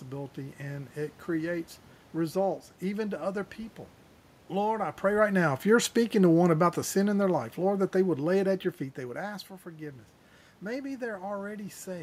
and it creates results, even to other people. Lord, I pray right now, if you're speaking to one about the sin in their life, Lord, that they would lay it at your feet. They would ask for forgiveness. Maybe they're already saved,